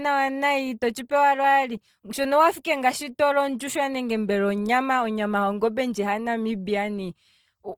otshaana ito tshi pewa lwaali, shono owafa ike ngaashi toli ondjishwa mbela nenge onyama, onyama hongombe ndji hanamibia ne,